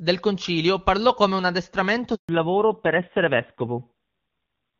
Del Concilio parlò come un "addestramento lavoro per essere vescovo".